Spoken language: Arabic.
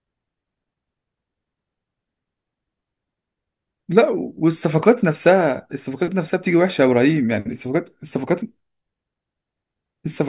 لا والصفقات نفسها الصفقات نفسها بتيجي وحشه يا ابراهيم يعني الصفقات الصفقات الصفقات